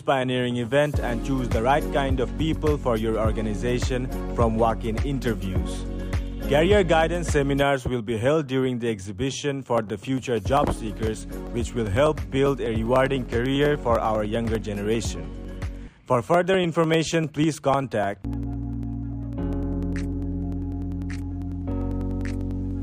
pioneering event and choose the right kind of people for your organization from walk-in interviews. Career guidance seminars will be held during the exhibition for the future job seekers which will help build a rewarding career for our younger generation. For further information, please contact